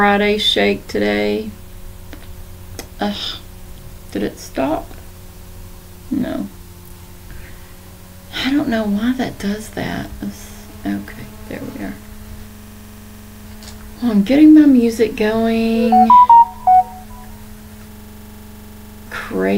Friday shake today. Ugh. Did it stop? No. I don't know why that does that. It's, okay, there we are. Well, I'm getting my music going.